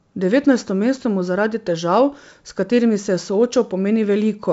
Devetnajsto mesto mu zaradi težav, s katerimi se je soočal, pomeni veliko.